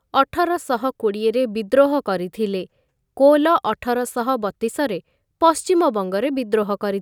ଅଠରଶହ କୋଡ଼ିଏରେ ବିଦ୍ରୋହ କରିଥିଲେ, କୋଲ ଅଠରଶହ ବତିଶରେ ପଶ୍ଚିମବଙ୍ଗରେ ବିଦ୍ରୋହ